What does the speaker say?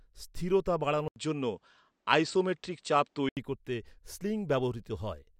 স্থিরতা বাড়ানোর জন্য আইসোমেট্রিক চাপ তৈরি করতে স্লিং ব্যবহৃত হয়।